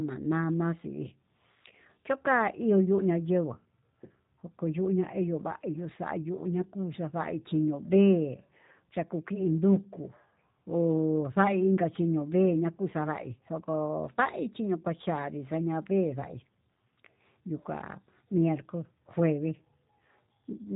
manama xii choka'a iho yuu ñayenguá koyuña eyovaí yoxaí yuu ñ'a kuxhia yaí chiño'o vee chakuki iin ndukuu ho xa'í iká chiñoveña'a kuxadaí oko xaí chindo kakadi xaña'a vee ndaí yuká, mierco, jueves hu